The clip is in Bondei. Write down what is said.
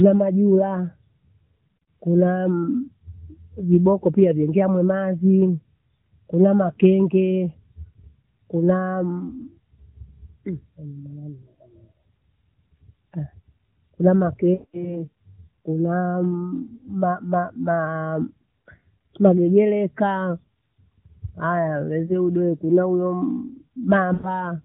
kuna majuha, kunamh viboko pia vaingia mwemazi kuna makenghe kunaa mmh! enyi mawazo ena moyo. Aah! kuna makhenge, kunaam ma- ma- maam magegelekaa haya, wethio udo kuna huyo mmmh! mamba